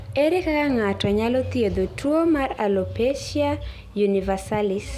Ere kaka ng�ato nyalo thiedho tuo mar alopecia universalis?